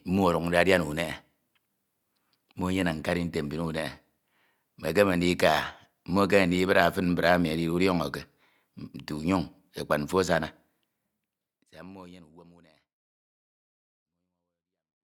mmo oduñde adina unehe. Mmo eneyene nkame nte mbin unebe, emekeme ndika, mmo ekeme ndibra fin nibra e mi edide udiọñọke utu unyuñ ekfad mfo asana, Siak mmo enyene umem umebe, mmo ọnyuñ adia mkpo